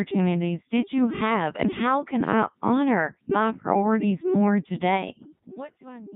opportunities did you have? And how can I honor my priorities more today? What do I